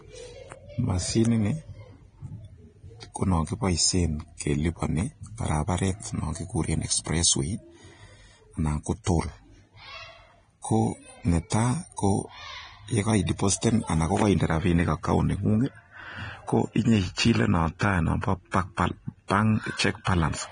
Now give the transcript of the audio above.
Moshinit ni ko non kiboishen keliponen barabaret non kiguren express way anan ko toll ko netai ko yekoi depositen anan ko koinde rabinik account neng'ung ko inyeichile non tai nombo bank balance